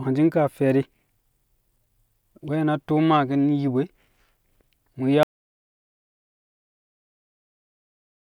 bwangshi̱ nkaa fi̱ye̱di̱ we̱ na tu̱u̱ maaki̱n nyi bu e. Mu̱ nyaa